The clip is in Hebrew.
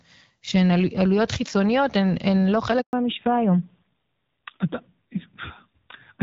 שהן עלו... עלויות חיצוניות, הן, הן לא חלק מהמשוואה היום.